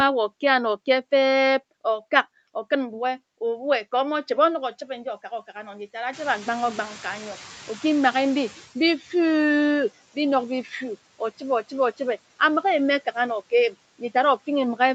wae oke anor oke feb okak okin mbue obue ka omochibe onok ochibe nji okak okak anor nji tad achibe agban ogban ka nyor oki mage mbi bi-fu-bi-nok bi-fu ochibe ochibe ochibe aminge eyim mbi ekak anor ke eyim nyitad ofini mbiki